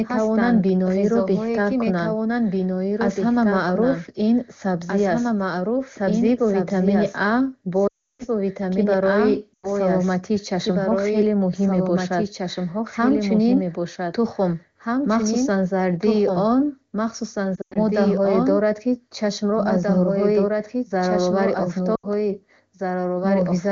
ҳастанд ғизоҳие, ки метавонан биноиро беҳтар кунанд. Аз ҳама маъруф — сабзӣ аст. Сабзӣ бо витамини A бой аст, ки барои саломатии чашмоҳо хеле муҳим мебошад. Ҳамчунин, тухм, махсусан зардии он, моддаҳое дорад, ки чашмро аз нурҳои зараровари офтоб муҳофизат